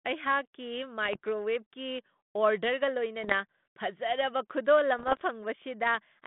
ꯑꯩꯍꯥꯛꯀꯤ ꯃꯥꯏꯀ꯭ꯔꯣꯋꯦꯕꯀꯤ ꯑꯣꯔꯗꯔꯒ ꯂꯣꯏꯅꯅ ꯐꯖꯔꯕ ꯈꯨꯗꯣꯜ ꯑꯃ ꯐꯪꯕꯁꯤꯗ